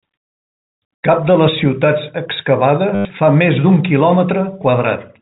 Cap de les ciutats excavades fa més d'un kilòmetre quadrat.